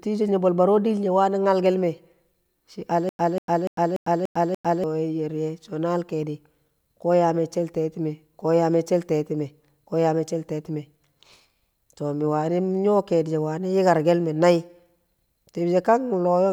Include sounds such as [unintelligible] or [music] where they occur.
dattijo [unintelligible] baro̱ riride̱ wani̱ nyal ke̱l me Alaji yo̱ ye̱, yerke̱lme̱ so̱ na naal kedi̱ so̱ ko ya me̱cce̱l tetime koo yaa me̱cce̱l te̱ti̱me̱ to mi wani̱ nyo̱ kedi she̱ mi wani yikar kel me nai, tibshe̱ kan lo nyong